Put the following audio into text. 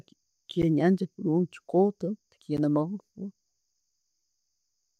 kyenjanja kirungi chikooto techiyinamaguufa.